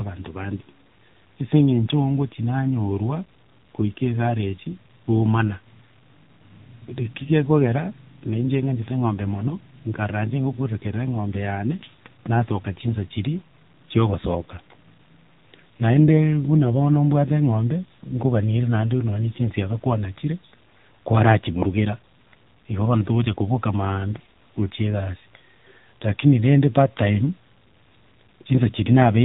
abanto bande, ase eng'encho ngochi nanyorwa, goika egareji, baomana eki gekogera na inche ng'anchete eng'ombe mono, nkarora inche ngokurekera eng'ombe yane nasoka chinsa chiria chia ogosoka, naende buna bono mbwate eng'ombe, nkogani ere naende nonye na echinsiaga nkwana chire, kwara chiburugera, igo bono togocha koboka maambia, gochi egasi, rakini rende part time, chinsa chiria nabeire